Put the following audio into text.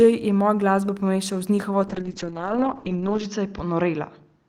je mojo glasbo pomešal z njihovo tradicionalno in množica je ponorela!